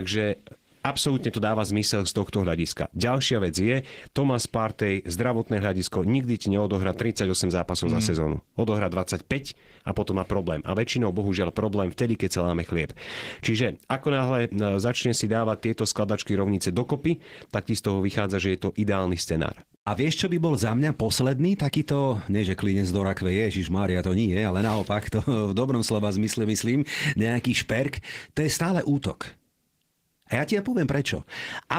Takže absolútne to dáva zmysel z tohto hľadiska. Ďalšia vec je, Thomas Partey, zdravotné hľadisko, nikdy ti neodohra 38 zápasov mm. za mhm. sezónu. Odohra 25 a potom má problém. A väčšinou bohužiaľ problém vtedy, keď sa láme chlieb. Čiže ako náhle e, začne si dávať tieto skladačky rovnice dokopy, tak ti z toho vychádza, že je to ideálny scenár. A vieš, čo by bol za mňa posledný takýto, nie že klinec do rakve, Ježiš Mária, to nie je, ale naopak, to v dobrom slova zmysle myslím, nejaký šperk, to je stále útok. A ja ti ja poviem prečo.